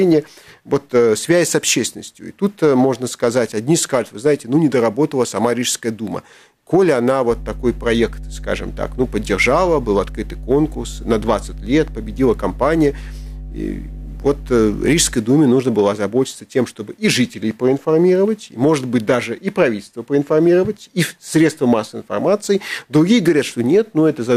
зрения вот, связи с общественностью. И тут можно сказать, одни скажут, вы знаете, ну не доработала сама Рижская дума. Коли она вот такой проект, скажем так, ну, поддержала, был открытый конкурс на 20 лет, победила компания – и вот э, Рижской думе нужно было озаботиться тем, чтобы и жителей проинформировать, и, может быть, даже и правительство проинформировать, и средства массовой информации. Другие говорят, что нет, но это